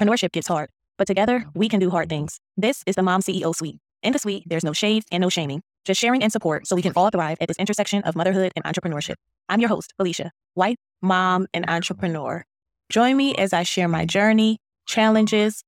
entrepreneurship gets hard, but together we can do hard things. This is the Mom CEO Suite. In the suite, there's no shade and no shaming, just sharing and support so we can all thrive at this intersection of motherhood and entrepreneurship. I'm your host, Phylicia, wife, mom, and entrepreneur. Join me as I share my journey, challenges,